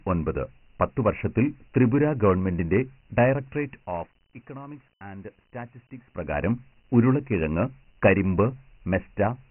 ഒൻപത് , പത്ത് വര്‍ഷത്തില്‍ ത്രിപുര ഗവൺമെന്റിൻ്റെ directorate of economics and statistics പ്രകാരം ഉരുളക്കിഴങ്ങ്, കരിമ്പ്, മെസ്റ്റ,